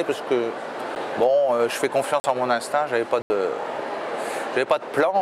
parce que, bon, euh, je fais confiance en mon instinct, j'avais pas de. pas de plan,